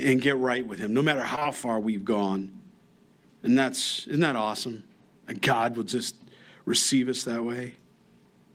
and get right with Him, no matter how far we've gone. And that's, isn't that awesome? And God will just receive us that way.